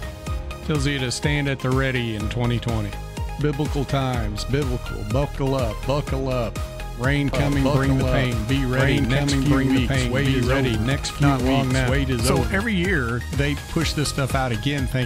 Tells you to stand at the ready in 2020. Biblical times, biblical. Buckle up, buckle up. Rain coming, bring the pain. Be ready. Next few weeks. Wait is over. Not long now. So every year they push this stuff out again, thinking